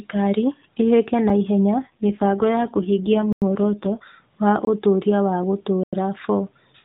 thirikari ĩhĩke na ihenya mĩbango ya kũhingia muoroto wa ũtuĩria wa gũtũũra 4